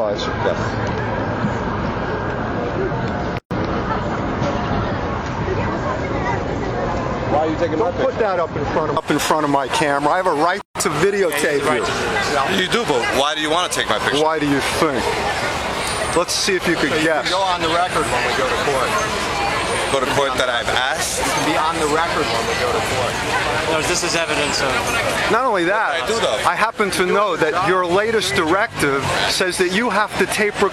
Yes. Don't put picture? that up in front of up in front of my camera. I have a right to videotape yeah, you. Right to yeah. You do, but why do you want to take my picture? Why do you think? Let's see if you could so guess. You go on the record when we go to court. Go to court that I've asked? You can be on the record when we go to court. No, this is evidence of... Not only that, I, do, though. I happen to know that your latest directive says that you have to tape